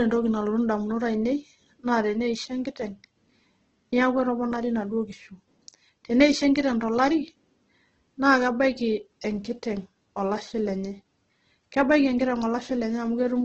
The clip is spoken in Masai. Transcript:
entoki nalotu indamunot aiinei naa teneisho enkiteng, neeku etoponari inaduo kishu, teneisho enkiteng tolari, naa kebaiki enkiteng olashe lenye, kebaiki enkiteng olashe lenye amu ketum